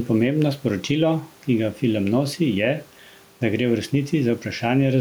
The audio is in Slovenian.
pomembno sporočilo, ki ga film nosi, je, da gre v resnici za vprašanje